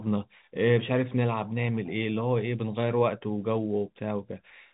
إيه مش عارف نلعب نعمل ايه اللي هو ايه بنغير وقت وجو وبتاع وكده